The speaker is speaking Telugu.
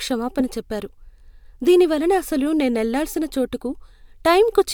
క్షమాపణ చెప్పారు. దీని వలన అసలు నేనెళ్ళాల్సిన చోటుకు టైంకు